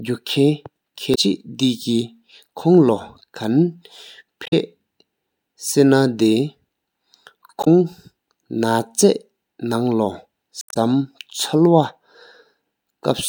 དེ་མ་ལ་གུག་ཁན་ཁ་ཆེ་དེ་ཁོང་ལོ་ཁན་ཕེན་ཤེསེ་ནདེ་ཁོང་ནག་ཆེ་ནག་ལོ་ཤ་འཆོལ་བསེ་དེ་ཁ་ཆེ་དེ་ཁོང་ཕེན་ཤ་ཧ་པོ་ཨིན།